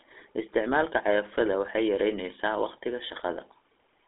Isticmaalka cagafyada waxay yaraynaysaa wakhtiga shaqada.